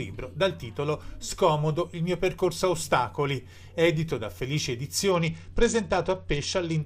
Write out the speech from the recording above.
libro dal titolo Scomodo, il mio percorso a ostacoli, edito da Felici Edizioni, presentato a Pescia